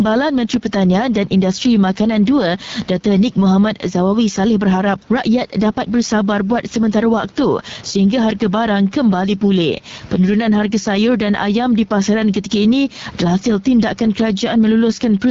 Timbalan Menteri Pertanian dan Industri Makanan 2, Dr. Nik Muhammad Zawawi Saleh berharap rakyat dapat bersabar buat sementara waktu sehingga harga barang kembali pulih. Penurunan harga sayur dan ayam di pasaran ketika ini adalah hasil tindakan kerajaan meluluskan